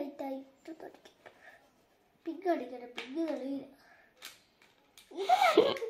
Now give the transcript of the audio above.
ലൈറ്റായിട്ട് പഠിക്കും pig അടിക്കട്ടെ pig കളിയില്ല